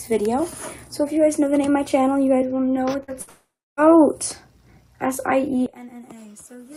video. So if you guys know the name of my channel, you guys will know what that out. S-I-E-N-N-A. So yeah,